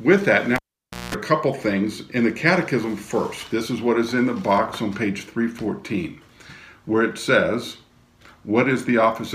with that, now a couple things in the catechism first. This is what is in the box on page 314, where it says, What is the office